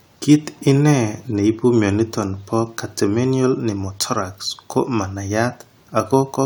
Kit ine ne ipu mioniton po Catamenial pneumothorax ko ma nayat ago